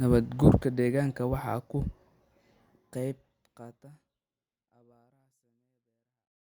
Nabaad-guurka deegaanku waxa uu ka qayb qaataa abaaraha saameeya beeraha.